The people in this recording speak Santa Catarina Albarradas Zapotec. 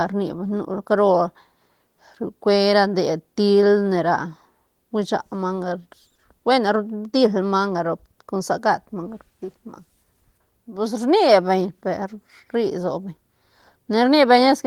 rni beñ nuru caro cue ra nde til ne ra cuecha manga buena rdil manga roc con sa gat manga dil manga pues rni beñ per rri so beñ ni rni beñ esque